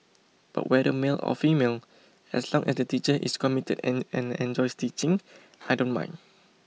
but whether male or female as long as the teacher is committed and and enjoys teaching I don't mind